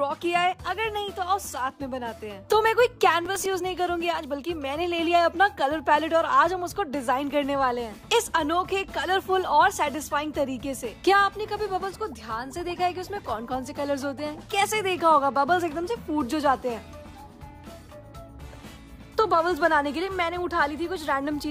किया है अगर नहीं तो आओ साथ में बनाते हैं तो मैं कोई कैनवस यूज नहीं करूंगी आज बल्कि मैंने ले लिया है अपना कलर पैलेट और आज हम उसको डिजाइन करने वाले हैं इस अनोखे कलरफुल और सेटिस्फाइंग तरीके से क्या आपने कभी बबल्स को ध्यान से देखा है कि उसमें कौन कौन से कलर्स होते हैं कैसे देखा होगा बबल्स एकदम से फूट जो जाते हैं तो बबल्स बनाने के लिए मैंने उठा ली थी कुछ रैंडम चीज